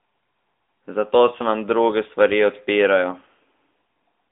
Zato se nam druge stvari odpirajo.